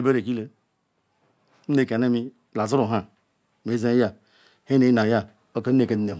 nheberere ekile nne kanime daziri nha me jihia okagba nu ahia nne